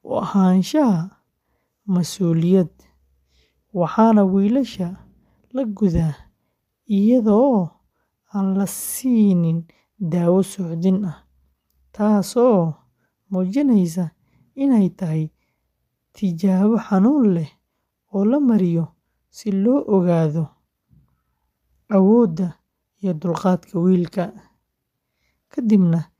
u ahaanshaha masuuliyad, waxaana wiilasha la gudaa iyada oo aan la siin daawo suuxdin ah, taasoo muujinaysa in ay tahay tijaabo xanuun leh oo la mariyo si loo ogaado awoodda iyo dulqaadka wiilka, kadibna.